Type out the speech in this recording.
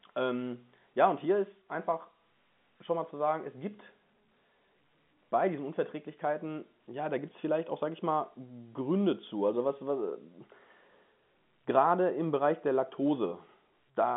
Ähm, ja, und hier ist einfach schon mal zu sagen, es gibt bei diesen Unverträglichkeiten, ja, da gibt es vielleicht auch, sage ich mal, Gründe zu. Also was, was äh, gerade im Bereich der Laktose, da